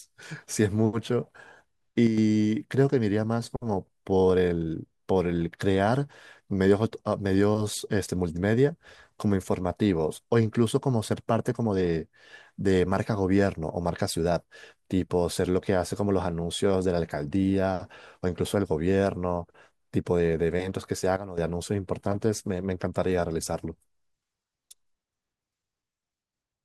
si es mucho. Y creo que me iría más como por el, por el crear medios, aut- ah, medios este, multimedia como informativos o incluso como ser parte como de, de marca gobierno o marca ciudad, tipo ser lo que hace como los anuncios de la alcaldía o incluso el gobierno, tipo de, de eventos que se hagan o de anuncios importantes, me, me encantaría realizarlo.